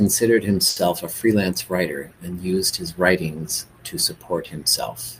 considered himself a freelance writer and used his writings to support himself.